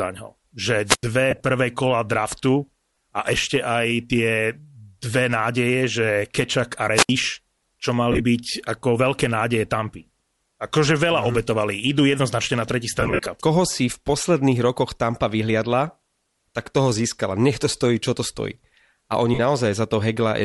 za ňo. Že dve prvé kola draftu a ešte aj tie dve nádeje, že Kečak a Reddish čo mali byť ako veľké nádeje Tampy. Akože veľa mm. obetovali, idú jednoznačne na tretí Stanley Cup. Koho si v posledných rokoch Tampa vyhliadla, tak toho získala. Nech to stojí, čo to stojí. A oni naozaj za to Hegla, ja